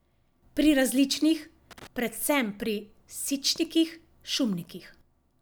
Pri različnih, predvsem pri sičnikih, šumnikih.